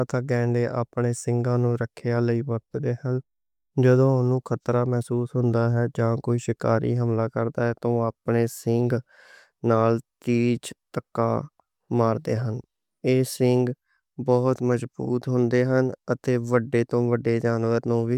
تے گینڈے اپنے سنگاں نوں رکھیا لئی ورتدے ہن۔ جدوں اُنہنوں خطرہ محسوس ہوندا ہے جے کوئی شکاری حملہ کردا ہے تاں اوہ اپنے سنگ نال تیز ٹکّا مار دے ہن۔ ایہہ سنگ بہت مضبوط ہوندے ہن اتے وڈّے توں وڈّے جانور نوں وی